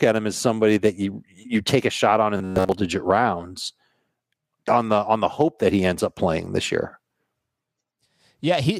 at him as somebody that you you take a shot on in the double digit rounds on the on the hope that he ends up playing this year. Yeah, he,